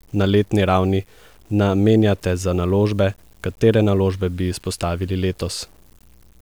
na letni ravni namenjate za naložbe, katere naložbe bi izpostavili letos?